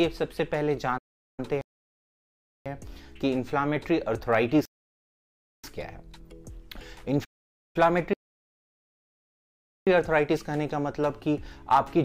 सबसे पहले जानते हैं कि इन्फ्लामेटरी अर्थराइटिस क्या है इन्फ्लामेटरी अर्थराइटिस कहने का मतलब कि आपके